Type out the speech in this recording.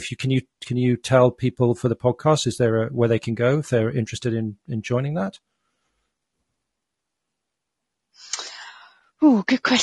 if you can you can you tell people for the podcast is there a, where they can go if they're interested in in joining that. Oh, good